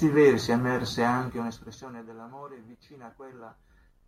versi emerse anche una espressione dell'amore vicina a quella